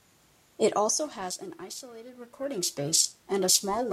It also has an isolated recording space and a small